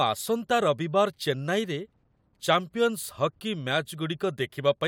ଆସନ୍ତା ରବିବାର ଚେନ୍ନାଇରେ 'ଚାମ୍ପିଅନ୍ସ ହକି' ମ୍ୟାଚଗୁଡ଼ିକ ଦେଖିବା